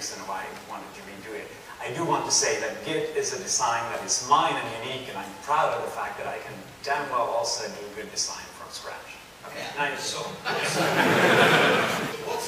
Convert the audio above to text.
and why I wanted to redo it. I do want to say that Git is a design that is mine and unique, and I'm proud of the fact that I can damn well also do good design from scratch. Okay. Nice. So, so, so what's